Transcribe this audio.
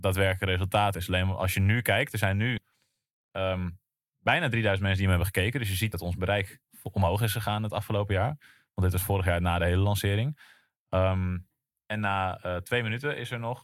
daadwerkelijk resultaat is. Alleen als je nu kijkt, er zijn nu ehm, bijna 3000 mensen die hem hebben gekeken. Dus je ziet dat ons bereik omhoog is gegaan het afgelopen jaar. Want dit is vorig jaar na de hele lancering. Ehm, en na eh, twee minuten is er nog